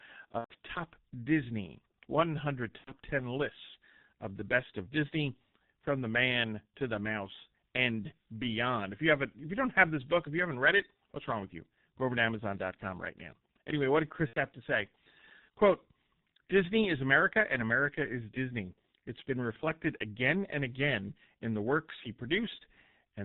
of Top Disney 100 Top 10 Lists of the Best of Disney from the Man to the Mouse and Beyond. If you haven't, if you don't have this book, if you haven't read it, what's wrong with you? Go over to Amazon.com right now. Anyway, what did Chris have to say? Quote, Disney is America and America is Disney. It's been reflected again and again in the works he produced and